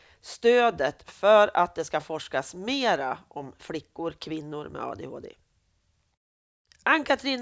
stödet för att det ska forskas mera om flickor, kvinnor med ADHD. Ann-Katrin